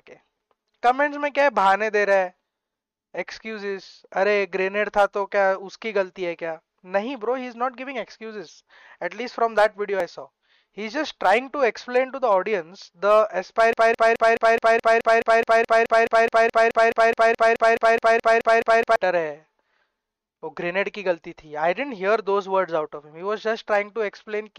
जाके कमेंट्स में क्या है बहाने दे रहा है एक्सक्यूजेस अरे ग्रेनेड था तो क्या उसकी गलती है क्या नहीं bro he is not giving excuses at least from that video I saw he's just trying to explain to the audience the aspiring better है वो ग्रेनेड की गलती थी I didn't hear those words out of him he was just trying to explain